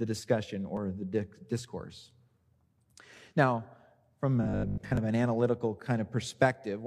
the discussion or the di- discourse. Now, from a kind of an analytical kind of perspective,